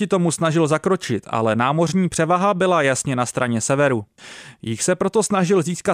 tomu snažil zakročit, ale námořní převaha byla jasně na straně severu. Jich se proto snažil získat